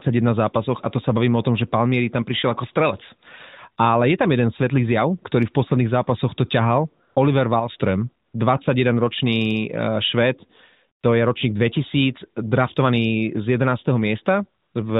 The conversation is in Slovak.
21 zápasoch a to sa bavíme o tom, že Palmieri tam prišiel ako strelec. Ale je tam jeden svetlý zjav, ktorý v posledných zápasoch to ťahal. Oliver Wallström, 21-ročný e, Švéd, to je ročník 2000, draftovaný z 11. miesta v